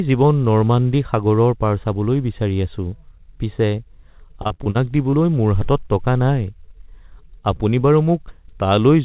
জীৱন নৰ্মাণ্ডী সাগৰৰ পাৰ চাবলৈ বিচাৰি আছো পিছে আপোনাক দিবলৈ মোৰ হাতত টকা নাই, আপুনি বাৰু মোক তালৈ